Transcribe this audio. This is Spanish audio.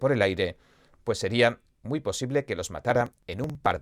por el aire, pues sería muy posible que los matara en un par